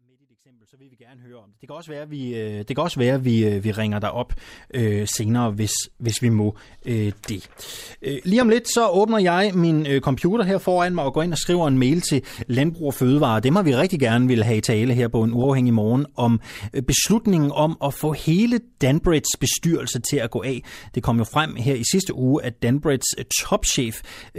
med dit eksempel, så vil vi gerne høre om det. Det kan også være, at vi, øh, det kan også være, at vi, øh, vi ringer dig op øh, senere, hvis, hvis vi må øh, det. Øh, lige om lidt, så åbner jeg min øh, computer her foran mig og går ind og skriver en mail til Landbrug og Fødevare. Dem har vi rigtig gerne vil have i tale her på en uafhængig morgen om øh, beslutningen om at få hele Danbridges bestyrelse til at gå af. Det kom jo frem her i sidste uge, at Danbridges øh, topchef